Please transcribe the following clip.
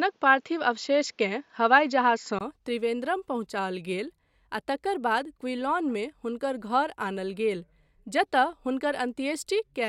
पार्थिव अवशेषकेँ हवाइ जहाजसँ त्रिवेन्द्रम पहुँचाओल गेल आ तकर बाद क्विलॉनमे हुनकर घर आनल गेल, जतय हुनकर अन्त्येष्टि कयल